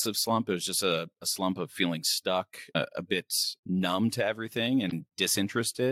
slump. It was just a, a slump of feeling stuck, a, a bit numb to everything and disinterested.